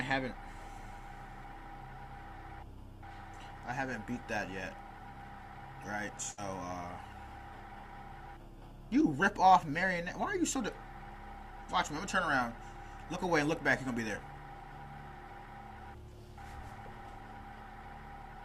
haven't I haven't beat that yet right? So, uh, you rip off marionette. Why are you so? De- Watch me. I'm gonna turn around, look away, and look back. You're gonna be there.